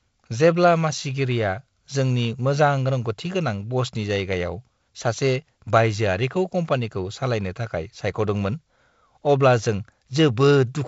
जेब्ला मासिगिरिआ जोंनि मोजां रोंग'थि गोनां बसनि जायगायाव सासे बायजोआरिखौ कम्पानिखौ सालायनो थाखाय सायख'दोंमोन, अब्ला जों जोबोद दुखु